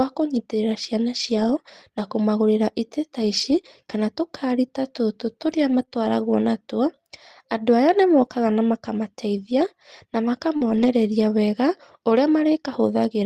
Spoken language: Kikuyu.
kũnyitĩrĩra ciana ciao, na kũmagũrĩra itĩ taici, kana tũkari ta tũtũ torĩa matwaragwo natuo, andũ aya nĩ mokaga na makamateithia, na makamonereria wega ũrĩa marĩkahũthagĩra,